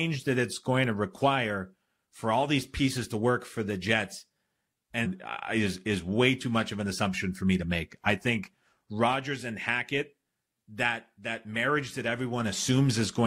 that it's going to require for all these pieces to work for the Jets and one is is way too much of an assumption for me to make. I think Rodgers and Hackett, that that marriage that everyone assumes is going